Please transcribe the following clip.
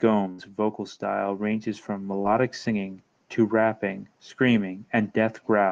Gomes' vocal style ranges from melodic singing to rapping, screaming, and death